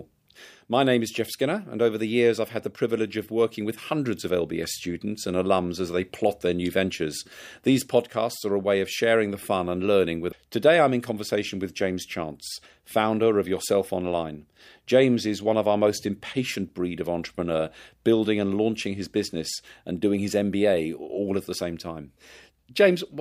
My name is Jeff Skinner, and over the years I've had the privilege of working with hundreds of LBS students and alums as they plot their new ventures. These podcasts are a way of sharing the fun and learning with Today I'm in conversation with James Chance, founder of Yourself Online. James is one of our most impatient breed of entrepreneur, building and launching his business and doing his MBA all at the same time. James, why